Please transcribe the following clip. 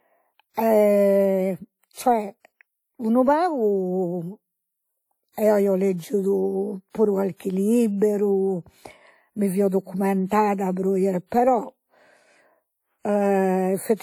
cioè unu pagu eo aio leggidu puru carchi libberu, mi fio documentada pro però